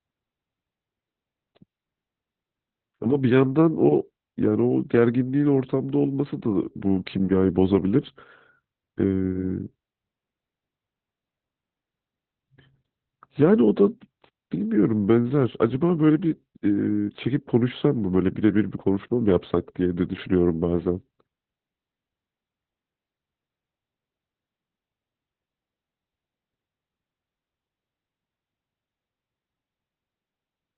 Ama bir yandan o yani o gerginliğin ortamda olması da bu kimyayı bozabilir. Ee, Yani o da bilmiyorum benzer. Acaba böyle bir e, çekip konuşsam mı? Böyle birebir bir konuşma mı yapsak diye de düşünüyorum bazen.